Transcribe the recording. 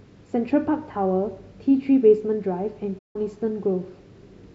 Central Park Tower T Three Basement Drive and Coniston Grove